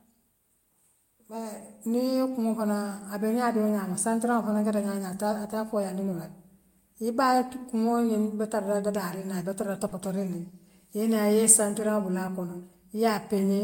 Bare niŋ yee kuŋoo fanaa abeŋaa doŋaa le santraŋ kono ŋato ŋaa ta taa foo yaa dunula ibaa kuŋool ňiŋ be tarala dadariŋ aye be tarala topotooriŋ yee naa yee santuraŋ bula a kono ya peňee